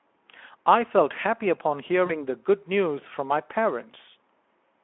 I felt happy upon hearing the good news from my parents